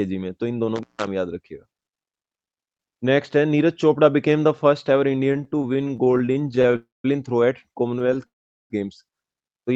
के जी में तो इन दोनों नाम याद रखिएगा नेक्स्ट है Neeraj Chopra became the first ever Indian to win gold in javelin throw at Commonwealth Games तो